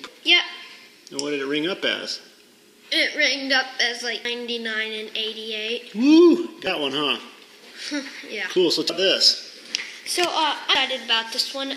Yep. And what did it ring up as? It rang up as like 99 and 88. Woo! Gotta that one, huh? yeah. Cool. So tell about this. So uh, I'm excited about this one.